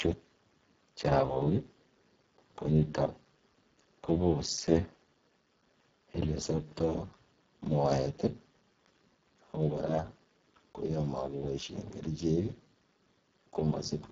chapuk ko niton kobose Ole sopto moet ii ako kora yon mo kiboisien kerichek komasib